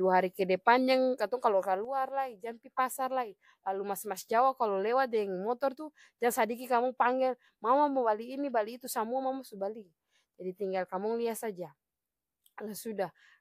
dua hari kedepan katong jang kaluar-kaluar lai jang pi pasar lai, lalu mas mas jawa kalu lewat deng motor tuh jang sadiki kamong panggel mama mo bali ini bali itu samua mama su bali jadi tinngal kamong lia saja, lah suda